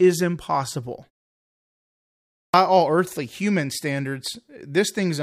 is impossible? by all earthly human standards, this thing's